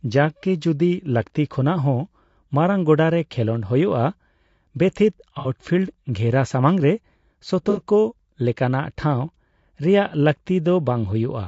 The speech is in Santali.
ᱡᱟᱠ ᱜᱮ, ᱡᱩᱫᱤ ᱞᱟᱹᱠᱛᱤ ᱠᱷᱚᱱᱟᱜ ᱦᱚᱸ ᱢᱟᱨᱟᱝ ᱜᱚᱰᱟ ᱨᱮ ᱠᱷᱮᱞᱳᱰ ᱦᱳᱭᱳᱜᱼᱟ, ᱵᱮᱛᱷᱤᱛ ᱟᱣᱩᱴᱯᱷᱤᱞᱰ ᱜᱷᱮᱨᱟ ᱥᱟᱢᱟᱝ ᱨᱮ ᱥᱚᱛᱚᱨᱠᱚ ᱞᱮᱠᱟᱱᱟᱜ ᱴᱷᱟᱣ ᱨᱮᱭᱟᱜ ᱞᱟᱹᱠᱛᱤ ᱫᱚ ᱵᱟᱹᱝ ᱦᱳᱭᱳᱜᱼᱟ